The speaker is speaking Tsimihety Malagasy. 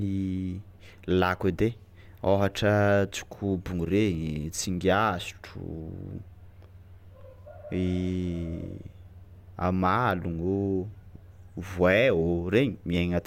lako edy ai: ôhatra tsikobogno regny, tsingasotro, i amalogno ô, voay ô, regny miaigny agnaty